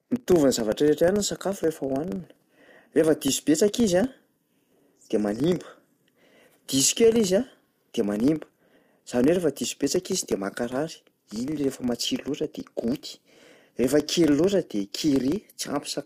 Mitovy am'zavatra rehetra ihany ny sakafo rehefa hohanina. Rehefa diso betsaka izy a, de manimba; diso kely izy a, de manimba. Zany hoe rehefa diso betsaka izy de mankarary, iny le rehefa matsiro loatra dia goty, rehefa kely loatra dia kere ts ampy